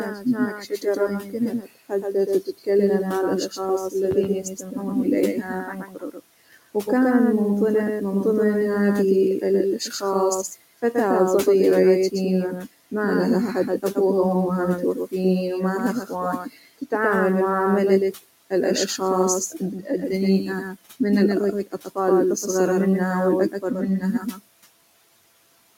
كانت هناك شجرة يمكنها -تت- تتحدث، وتتكلم مع الأشخاص الذين يستمعون إليها عن قرب، وكان من من -ظم- ظمن هذه الأشخاص فتاة صغيرة يتيمة ما لها حد أبوها، وأمها متوفيين، وما لها إخوان، تتعامل معاملة الأشخاص -ال- الدنيئة من -ال- الأطفال الأصغر منها، والأكبر منها.